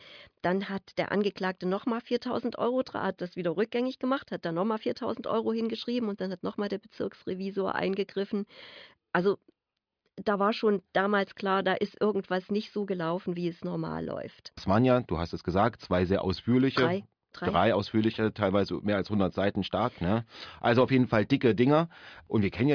Dann hat der Angeklagte nochmal 4000 Euro, hat das wieder rückgängig gemacht, hat da nochmal 4000 Euro hingeschrieben und dann hat nochmal der Bezirksrevisor eingegriffen. Also da war schon damals klar, da ist irgendwas nicht so gelaufen, wie es normal läuft. Es du hast es gesagt, zwei sehr ausführliche. Drei. Drei. Drei ausführliche, teilweise mehr als 100 Seiten stark. Ne? Also auf jeden Fall dicke Dinger. Und wir kennen ja